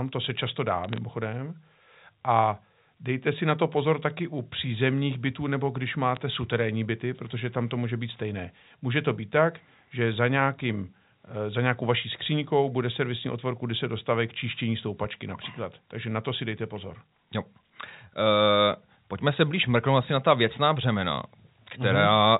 to se často dá mimochodem, a Dejte si na to pozor taky u přízemních bytů nebo když máte suterénní byty, protože tam to může být stejné. Může to být tak, že za nějakým eh, za nějakou vaší skříňkou bude servisní otvor, kudy se dostave k čištění stoupačky například. Takže na to si dejte pozor. Jo. E, pojďme se blíž mrknout asi na ta věcná břemena, která